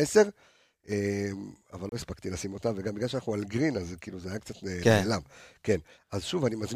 אה, אה, אבל לא הספקתי לשים אותה, וגם בגלל שאנחנו על גרין, אז כאילו זה היה קצת אה, כן. נעלם. כן. אז שוב, אני מזמין